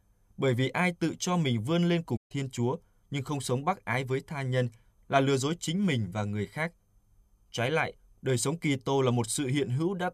bởi vì ai tự cho mình vươn lên cùng Thiên Chúa nhưng không sống bác ái với tha nhân là lừa dối chính mình và người khác. Trái lại, đời sống kỳ tô là một sự hiện hữu đã